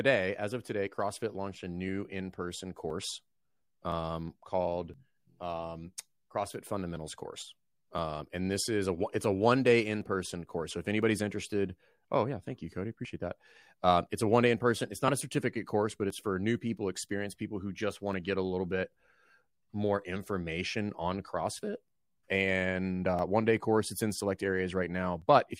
today, as of today, CrossFit launched a new in-person course um, called um, CrossFit Fundamentals course. Um, and this is a it's a one day in person course. So if anybody's interested, oh yeah, thank you, Cody, appreciate that. Uh, it's a one day in person. It's not a certificate course, but it's for new people, experienced people who just want to get a little bit more information on CrossFit and uh, one day course. It's in select areas right now. But if